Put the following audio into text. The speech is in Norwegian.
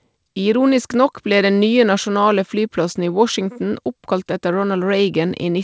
Ironisk nok ble den nye nasjonale flyplassen i Washington oppkalt etter Ronald Reagan i